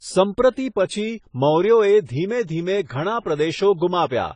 સંપ્રતિ પછી, મૌર્યોએ ધીમે ધીમે ઘણા પ્રદેશો ગુમાવ્યા.